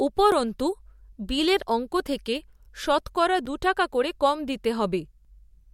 উপরন্ত্ত, বিলের, অঙ্ক থেকে শতকরা, দু টাকা করে কম দিতে হবে